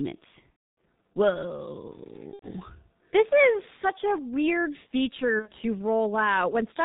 Whoa. This is such a weird feature to roll out. When Steimer